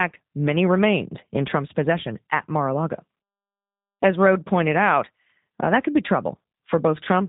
fact many remained in Trump's possession at Mar-a-Lago. As Rohde pointed out, uh, that could be trouble for both Trump